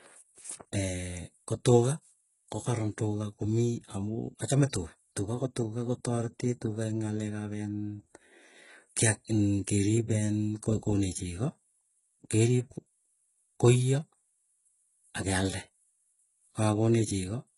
Ko tuga ko karan tuga komii amuu achame tuga tuga ko tuga kotaretech tuga eng ngalek ap iin, kokonech chego kerip koiyo akealde. Kokakokonech chego